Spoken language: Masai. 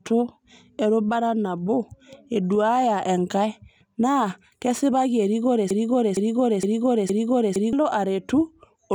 erubata nabo eduaya enkay naa kesipaki erikore ekelo aretu